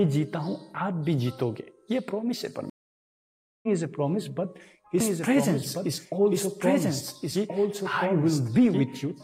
जीता हूँ आप भी जीतोगे ये प्रॉमिस है परमेश्वर is a promise but his presence is also promised that I will be with you